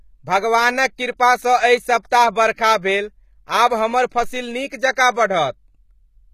भगवानक कृपासँ एहि सप्ताह बरखा भेल। आब हमर फसिल नीक जकाँ बढ़त।